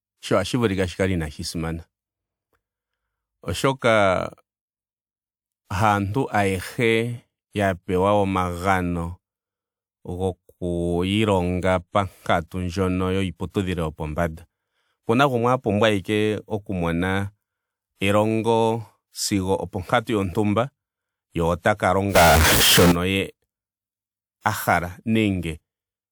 sho otashi vulika shi kale inaashi simana. oshoka haantu ayehe ya pewa omagano goku ilonga pankatu ndjono yiiputudhilo yopombanda. Opena gumwe a pumbwa ashike oku mona elongo sigo oponkatu yontumba ye otaka longa shoka ye a hala. nenge